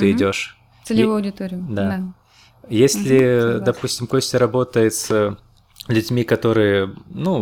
ты mm идешь. Целевую и... аудиторию. Да. да. Если, угу, допустим, Костя работает с людьми, которые, ну,